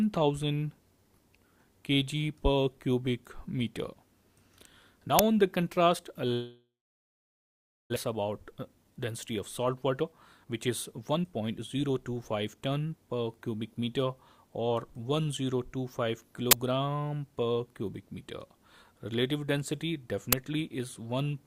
1000 kg per cubic meter. Now on the contrast, uh, let about uh, density of salt water, which is 1.025 ton per cubic meter or 1025 kilogram per cubic meter. Relative density definitely is